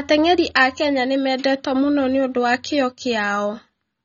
Ateng'eri a Kenya nĩ mendetwo mũno nĩ ũndũ wa kĩyo kĩao.